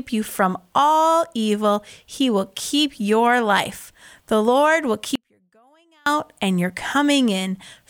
you from all evil. He will keep your life. The Lord will keep out and your coming in